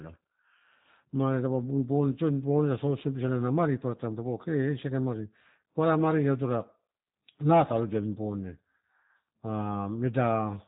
madapau mabu tioni bonia ta sosobisala na ari paparataim kee sena mari. Paparamari odorola laa ta aloadia namini boniai hao-meda